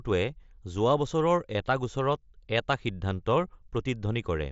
যোৱা বছৰৰ এটা গোচৰত এটা সিদ্ধান্তৰ প্ৰতিধ্বনি কৰে।